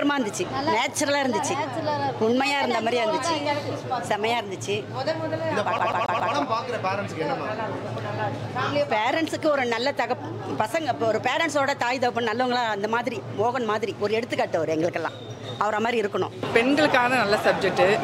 இருந்துச்சு நேச்சுரலாக இருந்துச்சு உண்மையாக இருந்த மாதிரியா இருந்துச்சு செமையாக இருந்துச்சு பேரண்ட்ஸுக்கு ஒரு நல்ல தக பசங்க ஒரு பேரண்ட்ஸோட தாய் தகப்பன் நல்லவங்களா அந்த மாதிரி மோகன் மாதிரி ஒரு எடுத்துக்காட்டு ஒரு எங்களுக்கெல்லாம் அவர மாதிரி இருக்கணும் பெண்களுக்கான நல்ல சப்ஜெக்ட்டு